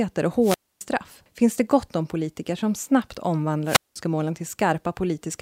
och straff finns det gott om politiker som snabbt omvandlar önskemålen till skarpa politiska